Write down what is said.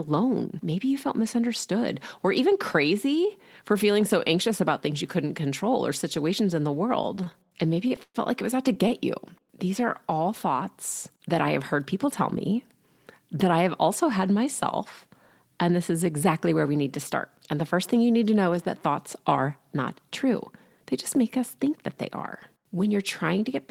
alone. Maybe you felt misunderstood or even crazy for feeling so anxious about things you couldn't control or situations in the world. And maybe it felt like it was out to get you. These are all thoughts that I have heard people tell me, that I have also had myself. And this is exactly where we need to start. And the first thing you need to know is that thoughts are not true. They just make us think that they are when you're trying to get